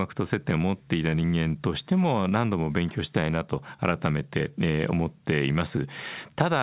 楽と接点を持っていた人間としても何度も勉強したいなと改めて思っていますた